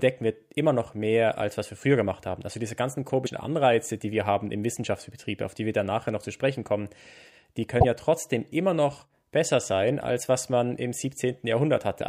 entdecken wir immer noch mehr, als was wir früher gemacht haben. Also diese ganzen komischen Anreize, die wir haben im Wissenschaftsbetrieb, auf die wir dann nachher noch zu sprechen kommen, die können ja trotzdem immer noch besser sein, als was man im 17. Jahrhundert hatte.